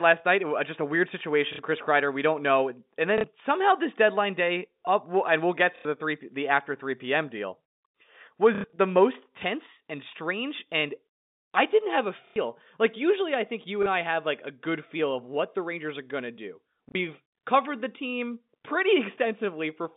last night. Just a weird situation. Chris Kreider, we don't know. And then somehow this deadline day up, and we'll get the three, the after three p.m. deal, was the most tense and strange. And I didn't have a feel. Like usually, I think you and I have like a good feel of what the Rangers are gonna do. We've covered the team pretty extensively for